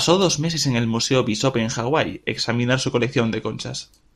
Pasó dos meses en el Museo Bishop en Hawaii examinar su colección de conchas.